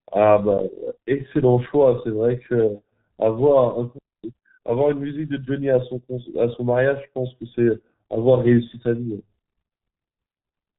Ah, bah, excellent choix. C'est vrai que avoir, un, con- avoir une musique de Johnny à son, cons- à son mariage, je pense que c'est avoir réussi sa vie.